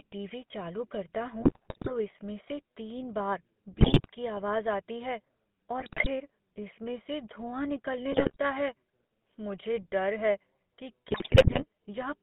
TV चालू करता हूँ तो इसमें से तीन बार बीप की आवाज आती है और फिर इसमें से धुआँ निकलने लगता है। मुझे डर है कि किसी दिन यह